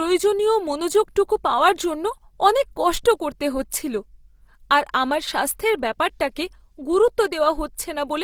প্রয়োজনীয় মনোযোগটুকু পাওয়ার জন্য অনেক কষ্ট করতে হচ্ছিল, আর আমার স্বাস্থ্যের ব্যাপারটাকে গুরুত্ব দেওয়া হচ্ছে না বলে